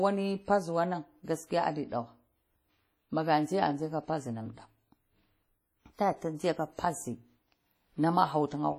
maka zi kaka zika pasi namta, kakazi a ka pasi nam a hautakye